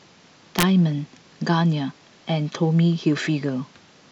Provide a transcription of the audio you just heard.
Diamond Garnier and Tommy Hilfiger